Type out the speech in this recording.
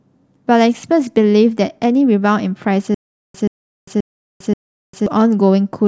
but experts believe that any rebound in prices ongoing cooling